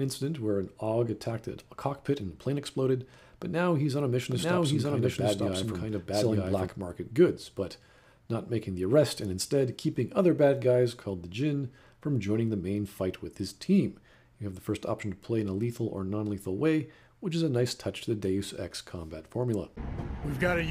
incident where an AUG attacked a cockpit and the plane exploded, but now he's on a mission to stop some kind of bad guy from selling black market goods, but not making the arrest and instead keeping other bad guys called the Jinn from joining the main fight with his team. You have the first option to play in a lethal or non-lethal way, which is a nice touch to the Deus Ex combat formula. We've got a